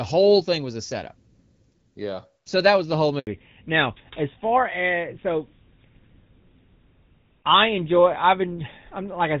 whole thing was a setup. Yeah. So that was the whole movie. Now, as far as so I enjoy I've been I'm like I